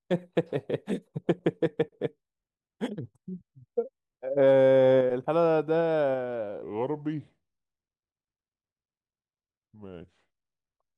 آه، الحلا ده غربي ماشي